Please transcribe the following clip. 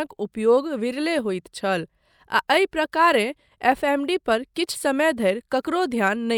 उपयोग विरले होइत छल आ एहि प्रकारेँ एफएमडी पर किछु समय धरि ककरो ध्यान